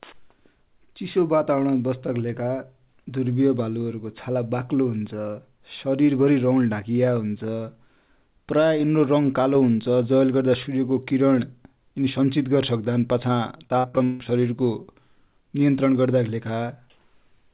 चिसो वातावणर माइ बस्ता कि लेखा ध्रुविय भालु हरु को छाला बाक्लो हुन्छ। शरिर भरि रौ ले ढाकिएको हुन्छ । प्राय इनरो रङ कालो हुन्छ जैले गर्दा सुर्य को किरण यिनि सन्चित गर्सक्दान, पछा सरिर को तापक्रम नियन्त्रण गर्दाकि लेखा।